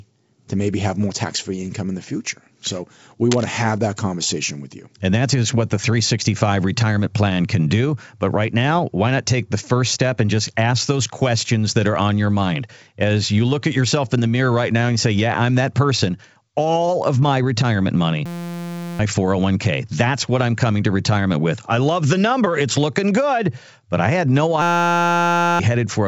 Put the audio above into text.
to maybe have more tax free income in the future. So we want to have that conversation with you. And that is what the 365 retirement plan can do. But right now, why not take the first step and just ask those questions that are on your mind? As you look at yourself in the mirror right now and say, Yeah, I'm that person all of my retirement money my 401k. That's what I'm coming to retirement with. I love the number, it's looking good, but I had no headed for